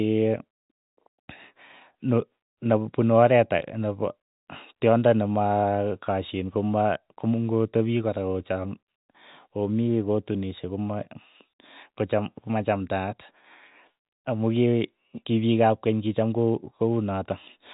nekii no nepune oret ake, nepo tyondo nemakashiin, koma kong'otepi kora ocham, omii kotunishe koma, kocham komachamtaat, amu kiae kii piik ap keny ki cham ko kounotok,